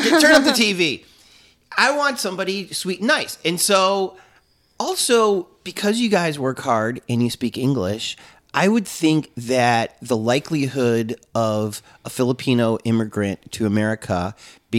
Turn up the TV. I want somebody sweet and nice, and so also because you guys work hard and you speak English, I would think that the likelihood of a Filipino immigrant to America being